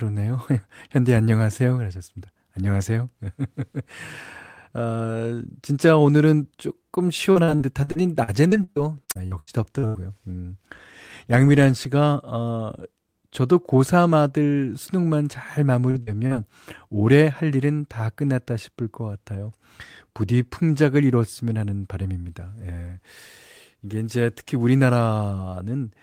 하루네요. 현디 안녕하세요. 그러셨습니다. 안녕하세요. 어, 진짜 오늘은 조금 시원한 듯한 듯이 낮에는 또 아, 역시 덥더라고요. 음. 양미란 씨가 어, 저도 고3 아들 수능만 잘 마무리되면 올해 할 일은 다 끝났다 싶을 것 같아요. 부디 풍작을 이뤘으면 하는 바람입니다. 예. 이게 이제 특히 우리나라는